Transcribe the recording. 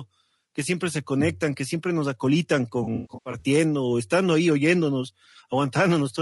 que siempre se conectan, que siempre nos acolitan con compartiendo, estando ahí oyéndonos, aguantándonos todo